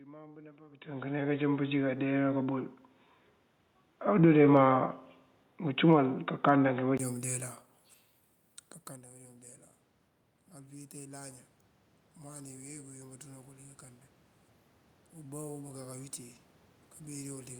mëmbaŋ kancëmp ne kancëmp cí kandeena kabol anjá bundee má ngëcumal kankanda dí bujoon bëndeelan, kankanda kanjoon bundeelan. Ŋal buwíiţe ilaña umani uwí banjoon buntúna kël dí kankandan umbá bunkaka kawíiţe kambíri wul ţí